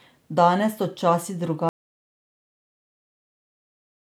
Danes so časi drugačni,